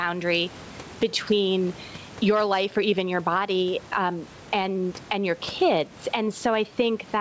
boundary between your life or even your body um, and and your kids. And so I think